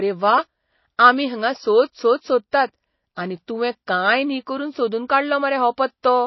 अरे व्वा, आमी हांगां सोद सोद सोदतात आनी तुवें कांय न्ही करून सोदून काडलो मरे हो पत्तो!